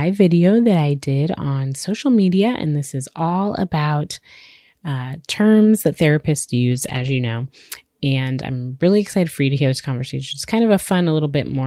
video that I did on social media, and this is all about uh, terms that therapists use, as you know. And I'm really excited for you to hear this conversation. It's kind of a fun, a little bit more